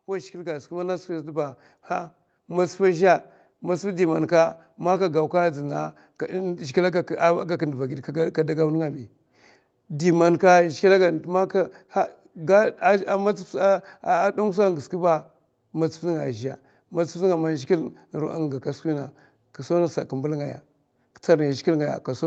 Wa zhigilè ga madzaf azhè madzaf di man ka gau a zhigilè da gak nduva a gid kada gau nènga bi, di man zhigilè ga man a matakun sa giska ba, madzf nènga a zhè madzaf nènga a man zhigilè nga ka skwi na, ka gau ngasa ka mbèla ka tsan riy a zhigilè